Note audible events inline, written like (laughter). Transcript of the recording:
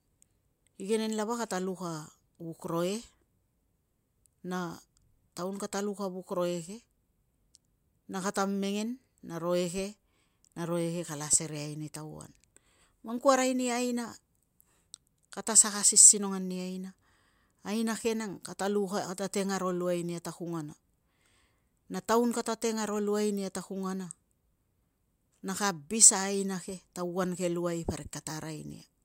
igenen lava kata luk a vuk roe, na taun kata luk a vuk roe ke, na kata mengen na roe ke na roe ke kala asereai ni tauan. Man ku arai ni aina, kata saka asisinongan ni aina, aina ke nang (hesitation) kata teng aro luai nia ta kungana, na taun kata teng aro luai nia ta kungana, na ka abis a aina ke. Tauan ke luai parik kata arai nia.